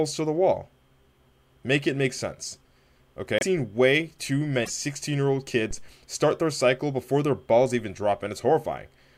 to the wall. Make it make sense. Okay, seen way too many 16 year old kids start their cycle before their balls even drop, and it's horrifying.